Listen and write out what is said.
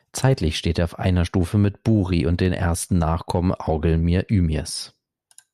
Zeitlich steht er auf einer Stufe mit Buri und den ersten Nachkommen Aurgelmir-Ymirs.